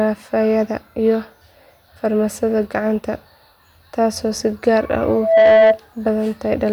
garaafyada iyo farsamada gacanta taasoo si gaar ah ugu faa’iido badan